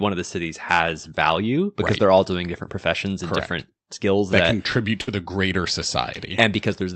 one of the cities has value because right. they're all doing different professions and Correct. different skills that, that, contribute to the greater society. And because there's